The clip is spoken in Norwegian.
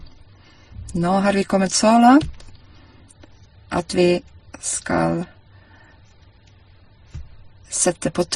Nå har vi kommet så langt at vi skal sette på